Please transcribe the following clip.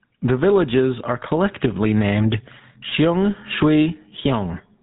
The villages are collectively named "Sheung Shui Heung".